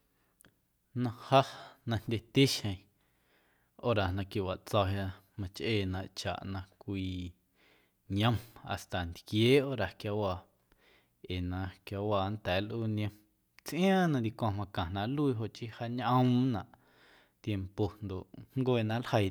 Na ja na jndyeti xjeⁿ hora na quiwatsoya machꞌeenaꞌ na chaꞌ na cwii yom hasta ntquieeꞌ hora quiawaa ee na quiawaa nnda̱a̱ nlꞌuu na niom tsꞌiaaⁿ na ndicwaⁿ macaⁿnaꞌ nluii jo chii wjaañꞌoomnaꞌ tiempo ndoꞌ nncueeꞌ na nljeii